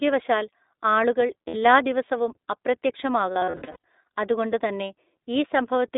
നിർഭാഗ്യവശാൽ, ആളുകൾ എല്ലാ ദിവസവും അപ്രത്യക്ഷമാകാറുണ്ട്, അതുകൊണ്ട് തന്നെ ഈ സംഭവത്തിനൊരു